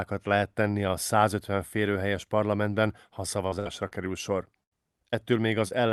lehet tenni a 150 férőhelyes parlamentben, ha szavazásra kerül sor. Ettől még az